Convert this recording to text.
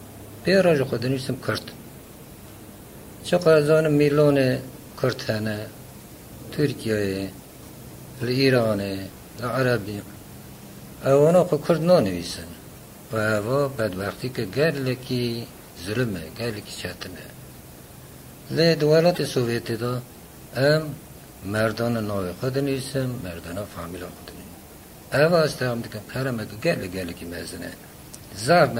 پیراج خود نویسم کرد چه قرزان آن میلون کردهنه ترکیه عربی اوانا خود کرد نو په هوا بدبختی که لکی ظلمه لکی چطنه، لی دولت سوویتی دا ام مردان ناوی خود نیستم مردان فامیل خود نیستم اوا است هم دکم کرمه که گل لکی مزنه زب